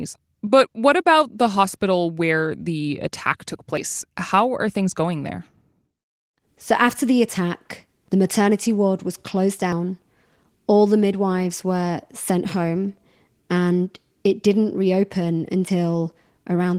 But what about the hospital where the attack took place? How are things going there? So, after the attack, the maternity ward was closed down, all the midwives were sent home, and it didn't reopen until around